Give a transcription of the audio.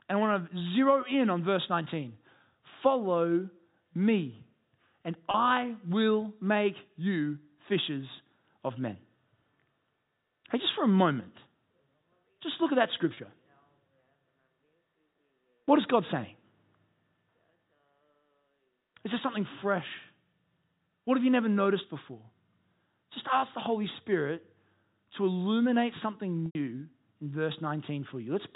and I want to zero in on verse 19. Follow me, and I will make you fishers of men. Hey, just for a moment, just look at that scripture. What is God saying? Is there something fresh? What have you never noticed before? Just ask the Holy Spirit to illuminate something new in verse 19 for you. Let's